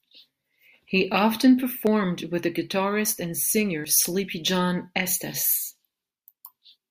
He often performed with the guitarist and singer Sleepy John Estes.